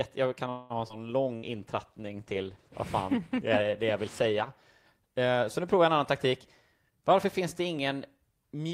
jätte, jag kan ha en sån lång intrattning till vad fan det är det jag vill säga. Eh, så nu provar jag en annan taktik. Varför finns det ingen